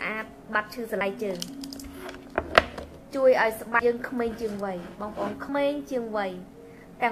អាតបាត់ឈឺសនដៃជើងជួយឲ្យស្បយើងក្មេងជាងវ័យបងប្អូនកមេងជាងវ័យទាំ